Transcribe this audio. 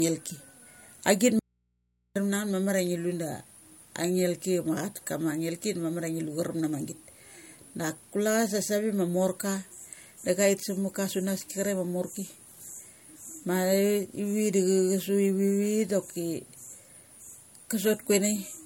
ngelki. Agit kandram na ngeth mamar a ngi lu da angngel ki ma chatat kama ngei ki da mamar a ngi lu charam na ma git. Dak kule cha sa sa ve ma morka da chait samaka sunaski ma morki ma thait ivi da cha su ivi ivi doki ka sot kuenai